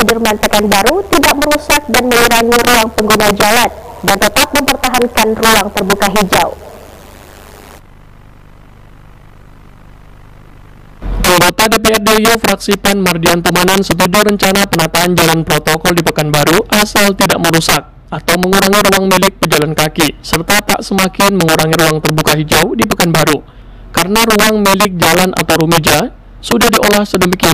Sudirman Pekanbaru tidak merusak dan mengurangi ruang pengguna jalan dan tetap mempertahankan ruang terbuka hijau. Anggota DPRD Riau fraksi PAN Mardian Tomanan, setuju rencana penataan jalan protokol di Pekanbaru asal tidak merusak atau mengurangi ruang milik pejalan kaki, serta tak semakin mengurangi ruang terbuka hijau di Pekanbaru karena ruang milik jalan atau rumija sudah diolah sedemikian